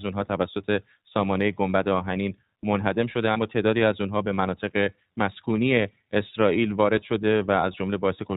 اونها توسط سامانه گنبد آهنین منهدم شده اما تعدادی از اونها به مناطق مسکونی اسرائیل وارد شده و از جمله باعث